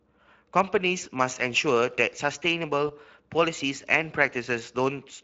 companies must ensure that sustainable policies and practices don't